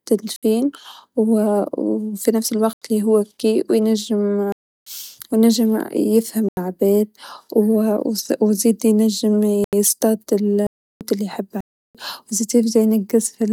اللي يحكوا أسماك الزينة، يكون شكلها